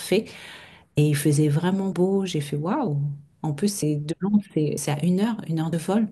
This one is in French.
parfait. Et il faisait vraiment beau. J'ai fait waouh. En plus, c'est de Londres, c'est c'est à une heure, une heure de vol.